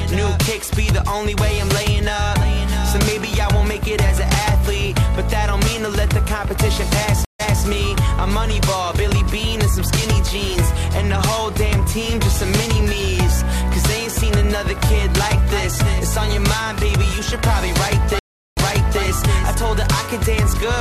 New kicks be the only way I'm laying up. So maybe I won't make it as an athlete. But that don't mean to let the competition pass me. I'm Moneyball, Billy Beane, and some skinny jeans. And the whole damn team just some